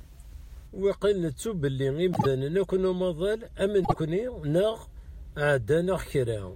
Wakil nettu belli imdanen akk n umaḍal am nekkni neɣ ɛeddan-aɣ kra.